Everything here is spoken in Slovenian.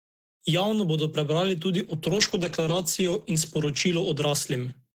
Javno bodo prebrali tudi otroško deklaracijo in sporočilo odraslim.